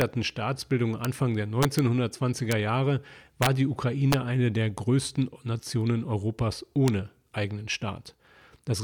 Staatsbildung Anfang der 1920er Jahre war die Ukraine eine der größten Nationen Europas ohne eigenen Staat. Das